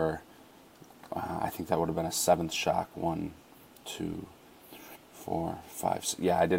uh, I think that would have been a seventh shock. One, two, three, four, five. Six. Yeah, I didn't